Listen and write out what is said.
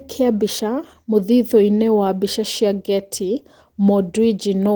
kĩa mbica, mũthithũ-inĩ wa mbica cia Getty, Mo Dewji nũ?